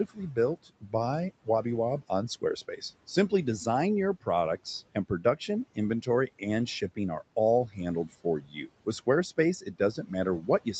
beautifully built by Wabi Wab on Squarespace. Simply design your products and production, inventory, and shipping are all handled for you. With Squarespace, it doesn't matter what you sell